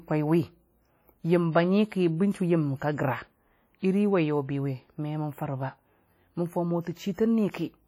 kwewi yəm bangi ki bən chʊ yəm ka gra iri wai yobi we memən fare bai mən fan mo tə chi tən ni ki